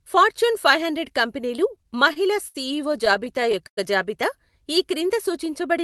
fortune five hundred కంపెనీలు మహిళా CEO జాబితా యొక్క జాబితా ఈ క్రింద సూచించబడి